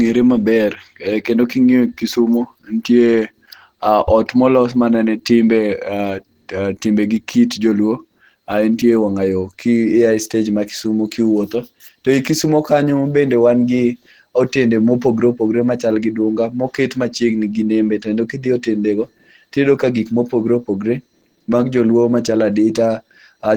ong'ere maber kendo ka ing'iyo Kisumo nitie ot molos manene timbe timbe gikit joluo ae nitie wang'ayo ka ia e stej ma Kisumo ka iwuotho to Kisumo kanyo bende wan gi otende mopogore opogore machal gi dunga moket machiegni ginembe kendo ka idhi e otendego to iyudo ka gik mopogore opogore mag joluo machalo adita